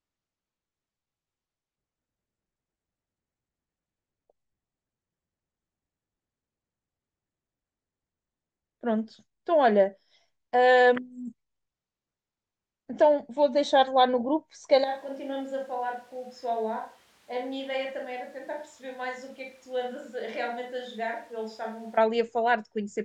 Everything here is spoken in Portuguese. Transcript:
Pronto. Então, olha, ahm, então vou deixar lá no grupo, se calhar continuamos a falar com o pessoal lá. A minha ideia também era tentar perceber mais o que é que tu andas a- realmente a jogar, que eles estavam para ali a falar de conhecer